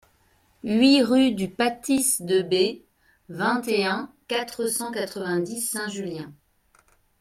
huit rue du Pâtis de Bey, vingt et un, quatre cent quatre-vingt-dix, Saint-Julien